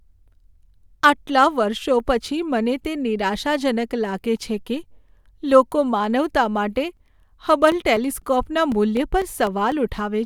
આટલા વર્ષો પછી, મને તે નિરાશાજનક લાગે છે કે લોકો માનવતા માટે હબલ ટેલિસ્કોપના મૂલ્ય પર સવાલ ઉઠાવે